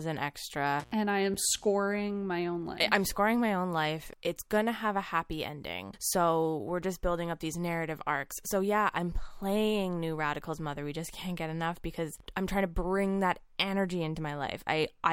is an extra, and I am scoring my own life. I'm scoring my own life. It's going to have a happy ending. So, we're just building up these narrative arcs. So, yeah, I'm playing New Radicals Mother. We just can't get enough because I'm trying to bring that energy into my life. I I